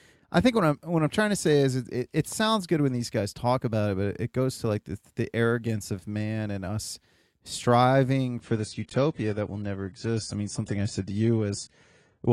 I think what I'm what I'm trying to say is it, it, it, sounds good when these guys talk about it, but it goes to like the the arrogance of man and us striving for this utopia that will never exist. I mean, something I said to you was,